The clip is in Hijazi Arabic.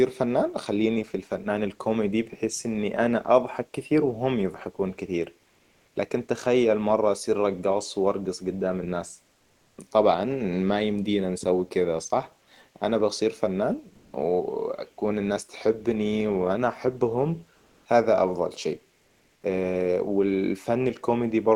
فنان خليني في الفنان الكوميدي بحس اني انا اضحك كثير وهم يضحكون كثير. لكن تخيل مرة أصير رقاص وارقص قدام الناس. طبعا ما يمدينا نسوي كذا صح؟ انا بصير فنان وأكون الناس تحبني وانا احبهم هذا أفضل شيء. والفن الكوميدي برضو